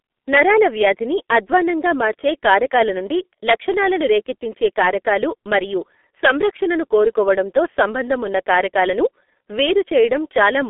నరాలవ్యాధిని అధ్వాన్నంగా మార్చే కారకాల నుండి లక్షణాలను రేకెత్తించే కారకాలు మరియు సంరక్షణను కోరుకోవడంతో సంబంధం ఉన్న కారకాలను వేరు చేయడం చాలా